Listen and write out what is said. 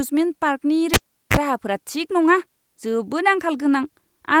amusement पार्कनि राहाफोरा थिक नङा, जोबोद आंखाल गोनां